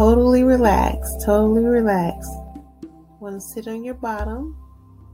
totally relaxed, totally relaxed. want to sit on your bottom